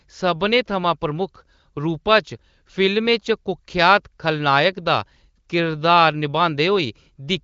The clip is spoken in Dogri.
सभनें थमां प्रमुख रूपा च फिल्में च कुख्यात खलनायक दा किरदार नभांदे होई